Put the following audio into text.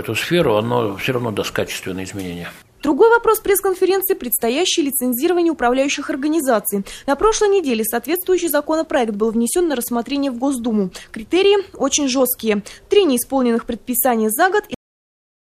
эту сферу, оно все равно даст качественные изменения. Другой вопрос пресс-конференции – предстоящее лицензирование управляющих организаций. На прошлой неделе соответствующий законопроект был внесен на рассмотрение в Госдуму. Критерии очень жесткие. Три неисполненных предписания за год и